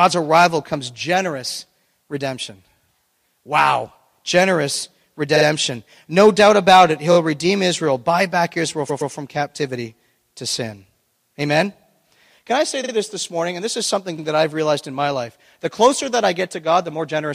God's arrival comes generous redemption. Wow, generous redemption. No doubt about it, he'll redeem Israel, buy back Israel from captivity to sin. Amen? Can I say this this morning? And this is something that I've realized in my life. The closer that I get to God, the more generous